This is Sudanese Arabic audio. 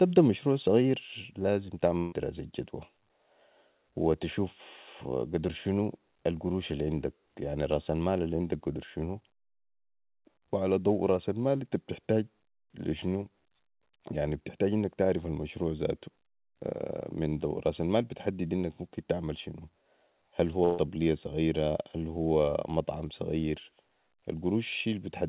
تبدا مشروع صغير لازم تعمل دراسة جدوه وتشوف قدر شنو القروش العندك يعني راس المال العندك قدر شنو وعلي ضو رأس المال أنت بتحتاج لي شنو يعني بتحتاج انك تعرف المشروع زاتو من ضو راس المال بنحدد انك ممكن تعمل شنو هل هو طبليه صغيرة هل هو مطعم صغير القروش هي البتحدد